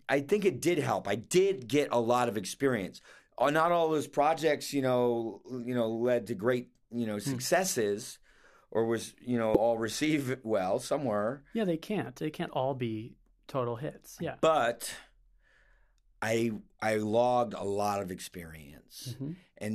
I think it did help. I did get a lot of experience. Uh, not all those projects, you know, you know, led to great, you know, hmm. successes. or was you know all received well somewhere. Yeah, they can't. They can't all be total hits. Yeah, but I I logged a lot of experience. Mm-hmm. And